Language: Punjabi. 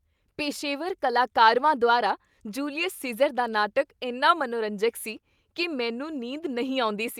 ਪੇਸ਼ੇਵਰ ਕਲਾਕਰਵਾਂ ਦੁਆਰਾ ਜੂਲੀਅਸ ਸੀਜ਼ਰ ਦਾ ਨਾਟਕ ਇੰਨਾ ਮਨੋਰੰਜਕ ਸੀ ਕੀ ਮੈਨੂੰ ਨੀਂਦ ਨਹੀਂ ਆਉਂਦੀ ਸੀ।